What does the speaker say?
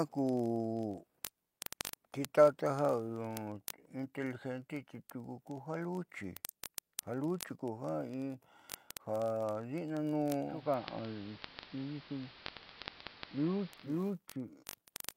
ku titata ja inteligenteti tiuku ku ja luchi ja luchi ku ja in ja ndi'inanuun nxuuka'an luchi